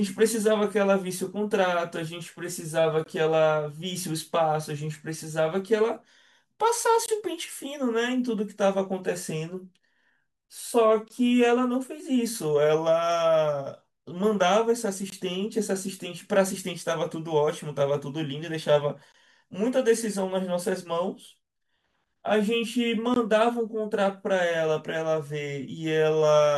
gente precisava que ela visse o contrato, a gente precisava que ela visse o espaço, a gente precisava que ela passasse o pente fino, né, em tudo que estava acontecendo. Só que ela não fez isso. Ela mandava essa assistente, essa assistente para assistente estava tudo ótimo, estava tudo lindo, deixava muita decisão nas nossas mãos. A gente mandava um contrato para ela, para ela ver, e ela